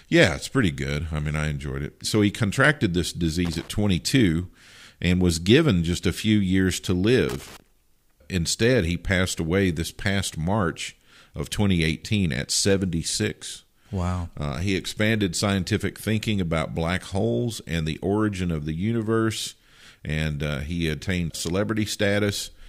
Yeah, it's pretty good. I mean, I enjoyed it. So he contracted this disease at 22 and was given just a few years to live. Instead, he passed away this past March of 2018 at 76. Wow. Uh, he expanded scientific thinking about black holes and the origin of the universe, and uh, he attained celebrity status.